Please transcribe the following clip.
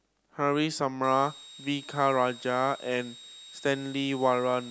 Haresh Sharma V K Rajah and Stanley Warren